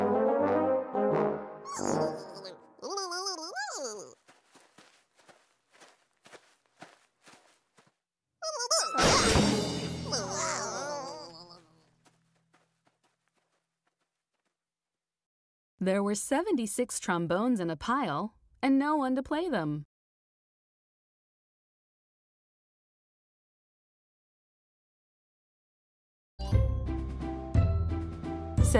There were 76 trombones in a pile, and no one to play them.